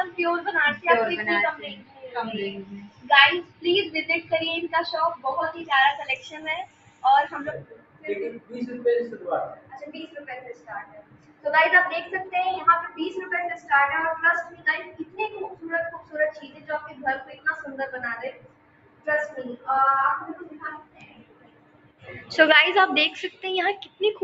pure Banarasi आपको कम range में गाइस प्लीज़ विजिट करिए इनका शॉप बहुत ही प्यारा कलेक्शन है और हम लोग लेकिन बीस से शुरुआत है अच्छा बीस रुपये से स्टार्ट है तो so गाइज आप देख सकते हैं यहाँ पे बीस रुपये से स्टार्ट है और ट्रस्ट मी गाइज इतने खूबसूरत खूबसूरत चीज़ें जो आपके घर को इतना सुंदर बना दे ट्रस्ट मी आप दिखा सकते हैं सो so गाइज़ आप देख सकते हैं यहाँ कितनी